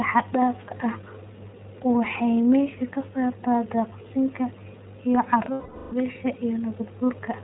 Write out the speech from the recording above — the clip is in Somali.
xad dhaafka ahi waxa ay meesha ka saartaa daaqsinka iyo carrada dabaysha iyo nabaad guurka.